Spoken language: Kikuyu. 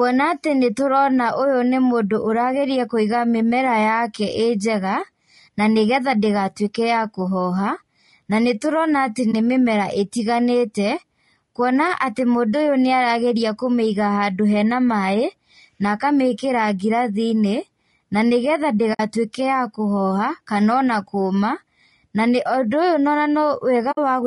Kuona atĩ nĩtũrona ũyũ nĩ mũndũ ũrageria kũiga mĩmera yake ĩ njega, na nĩgetha ndĩgatuĩke ya kũhoha. Na nĩ tũrona atĩ nĩ mĩmera ĩtiganĩte. Kuona atĩ mũndũ ũyũ nĩ arageria kũiga handũ hena maaĩ, na akamĩkĩra ngirathi-inĩ, na nĩgetha ndĩgatuĩke ya kũhoha, kana ona kũũma. Na ũndũ ũyũ, wega wa